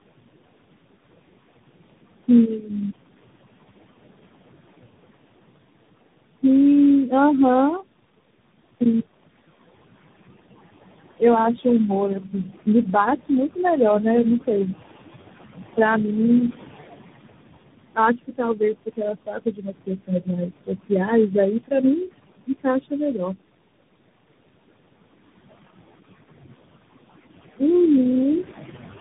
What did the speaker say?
Sim, sim, aham. Eu acho o humor, assim, me bate muito melhor, né? Eu Não sei. Pra mim, eu acho que talvez porque elas tratam de umas questões mais sociais, aí pra mim encaixa melhor. Uhum.